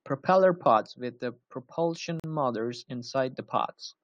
propeller pods with the propulsion motors inside the pods.